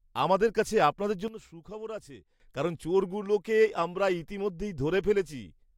আমাদের কাছে আপনাদের জন্য সুখবর আছে কারণ চোরগুলোকে আমরা ইতিমধ্যেই ধরে ফেলেছি।